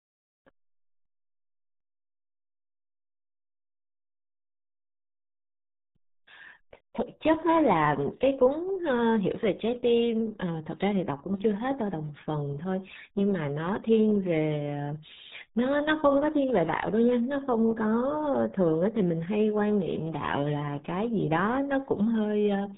Thực chất á, là cái cuốn ờ, Hiểu về trái tim ờ, thật ra thì đọc cũng chưa hết đâu, đọc một phần thôi. Nhưng mà nó thiên về ờ, nó nó không có thiên về đạo đâu nha nó không có thường á thì mình hay quan niệm đạo là cái gì đó nó cũng hơi ờ,